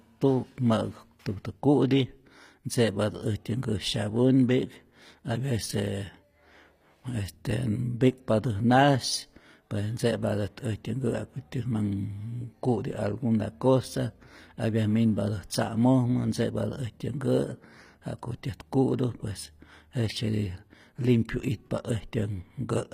tu ma'äk ku ku ku'ti, ntze'patät äjtyä nkä' syapunpi'k, hay veces este mpi'kpatät nas, pues ntze'patät äjtyä nkä ja'kutyät manh ku'ti alguna cosa, hay vece minpatät tzamojmä ntze'patät äjtyä nkä' jakutyät ku'tu, pues jejtzeti limpyu itpa äjtyä